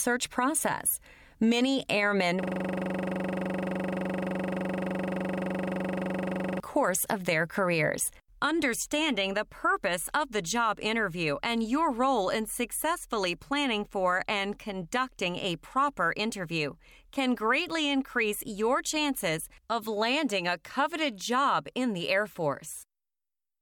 search process. Many airmen course of their careers. Understanding the purpose of the job interview and your role in successfully planning for and conducting a proper interview can greatly increase your chances of landing a coveted job in the Air Force.